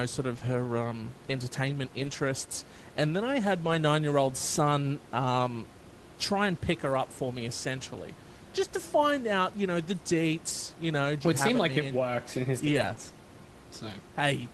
sort of her um, entertainment interests. And then I had my nine year old son um, try and pick her up for me, essentially, just to find out, you know, the deets, you know. well, it seemed like in? it worked in his defense. Yeah. So. Hey,